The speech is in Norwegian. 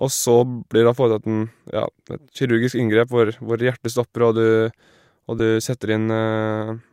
Og så blir det da foretatt, en ja, et kirurgisk inngrep hvor hvor hjertet stopper, og du og du setter inn